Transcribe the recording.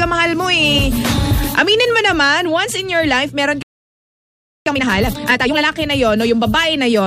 mahal mo eh. Aminin mo naman, once in your life, meron kang minahal. At uh, yung lalaki na yon o yung babae na yon,